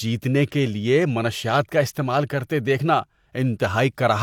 جیتنے کے لیے منشیات کا استعمال کرتے دیکھنا انتہائی کراہت